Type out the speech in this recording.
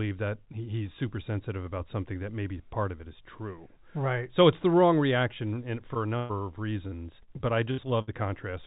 believe that he, he's super sensitive about something that maybe part of it is true. Right. So it's the wrong reaction in, for a number of reasons, but I just love the contrast